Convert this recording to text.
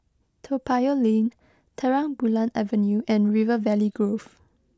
Toa Payoh Lane Terang Bulan Avenue and River Valley Grove